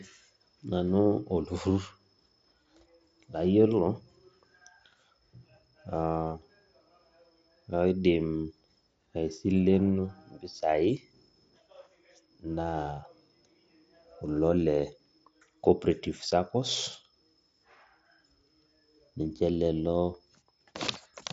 nanu olturrur layiolo oidim aisilenu impisai, naa kulo le cooperative Saccos, ninche lelo